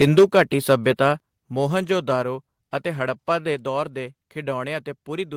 ਸਿੰਧੁਘਾਟੀ ਸੱਭਿਅਤਾ, ਮੋਹਨਜੋ ਦਾਰੋ ਅਤੇ ਹੜੱਪਾ ਦੇ ਦੌਰ ਦੇ ਖਿਡੌਣਿਆਂ ਤੇ ਪੂਰੀ